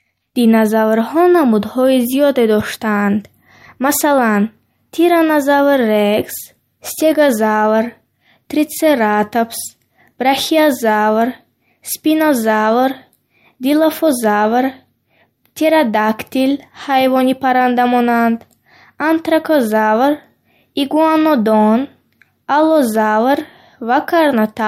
Динозаврҳо намудҳои зиёде доштанд. Масалан, тираннозавр рекс, стегозавр, тритсератопс, брахиозавр, спинозавр, дилофозавр, птеродактил (ҳайвони паррандамонанд), антракозавр, игуанодон, алозавр ва карнотавр